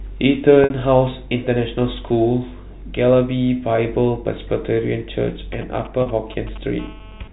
Etonhouse International School Galibee Bible Presbyterian Church and Upper Hokkien Street